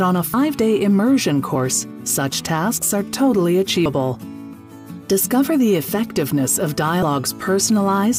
on a five day immersion course, such tasks are totally achievable. Discover the effectiveness of Dialogue's personalized,